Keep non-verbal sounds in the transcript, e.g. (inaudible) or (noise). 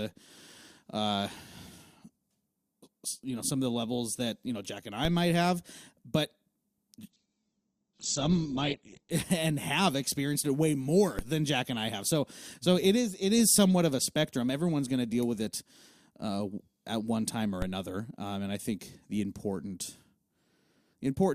uh, you know some of the levels that you know jack and i might have but some might (laughs) and have experienced it way more than Jack and I have. So so it is it is somewhat of a spectrum. Everyone's going to deal with it uh, at one time or another. Um, and I think the important the important